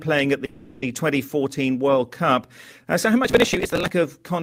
playing at the 2014 World Cup. Uh, so, how much of an issue is the lack of